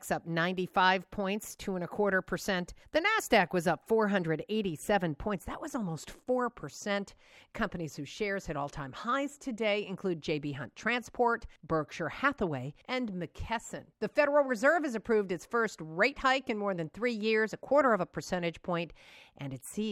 up 95 points, two and a quarter percent. The Nasdaq was up 487 points. That was almost four percent. Companies whose shares hit all-time highs today include J.B. Hunt Transport, Berkshire Hathaway, and McKesson. The Federal Reserve has approved its first rate hike in more than three years, a quarter of a percentage point, and it's sees